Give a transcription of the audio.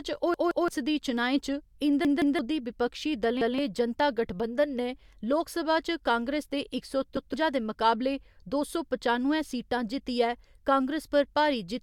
च होए संसदीय चुनाएं च, इंदिरा बरोधी विपक्षी दलें दे जनता गठबंधन ने लोकसभा च कांग्रेस दे इक सौ त्रुंजा दे मकाबले दो सौ पचानुए सीटां जित्तियै कांग्रेस पर भारी जित्त